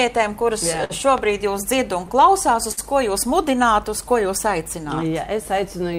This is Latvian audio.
kuras jā. šobrīd jūs dzird un klausās, uz ko jūs mudinātu, uz ko jūs aicinātu? Jā, es aicinu